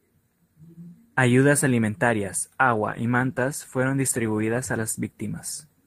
Ayudas alimentarias, agua y mantas fueron distribuidas a las víctimas.